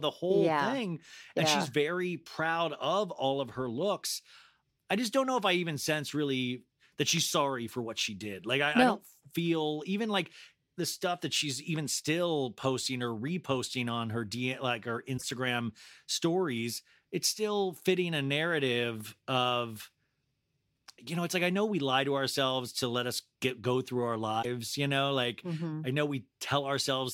the whole yeah. thing and yeah. she's very proud of all of her looks i just don't know if i even sense really that she's sorry for what she did like I, no. I don't feel even like the stuff that she's even still posting or reposting on her DM, like her Instagram stories, it's still fitting a narrative of you know, it's like I know we lie to ourselves to let us get go through our lives, you know, like mm-hmm. I know we tell ourselves